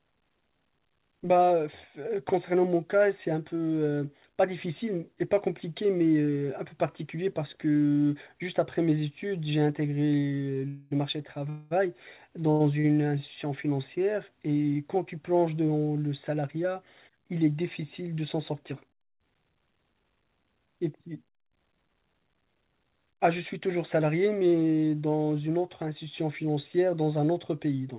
Bah, f- euh, concernant mon cas, c'est un peu euh, pas difficile et pas compliqué, mais euh, un peu particulier parce que juste après mes études, j'ai intégré le marché du travail dans une institution financière et quand tu plonges dans le salariat, il est difficile de s'en sortir. Et puis, ah, je suis toujours salarié, mais dans une autre institution financière, dans un autre pays.